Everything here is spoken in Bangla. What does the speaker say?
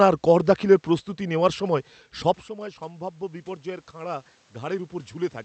আর কর দাখিলের প্রস্তুতি নেওয়ার সময় সবসময় সম্ভাব্য বিপর্যয়ের খাঁড়া ঘাড়ের ওপর ঝুলে